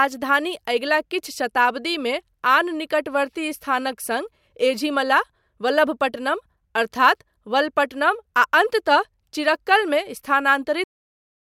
राजधानी अगिला किछु शताब्दीमे आन निकटवर्ती स्थानक सङ्ग एझिमला, वलभपट्टनम अर्थात वलपट्टनम, आ अन्ततः चिरक्कलमे स्थानान्तरित